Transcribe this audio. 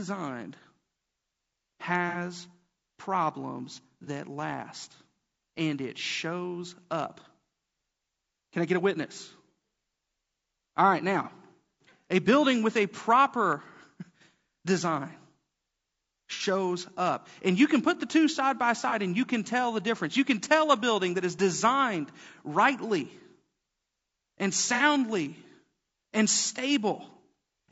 designed has problems that last, and it shows up. Can I get a witness? All right, now, a building with a proper design shows up. And you can put the two side by side and you can tell the difference. You can tell a building that is designed rightly and soundly and stable.